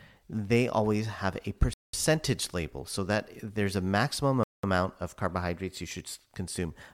they always have a percentage label so that there's a maximum amount of carbohydrates you should consume,